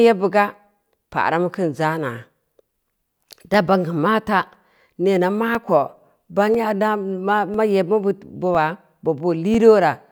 yebbu ga, pa’ ramu kin za’na, da bagn geu maata, neena maaka bangya da ma yeb mu bid boba, bob boo lii reu weura,